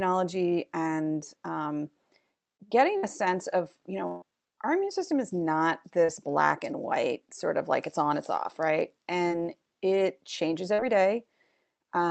immunology and um, getting a sense of, you know, our immune system is not this black and white sort of like it's on, it's off, right? And it changes every day.